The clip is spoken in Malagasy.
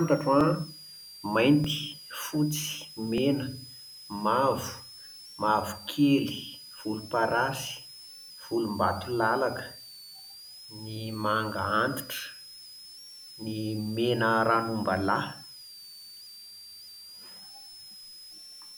fantatro an: mainty, fotsy, mena, mavo, mavokely, volomparasy, volombatolalaka, ny manga antitra, ny mena ran'ombalahy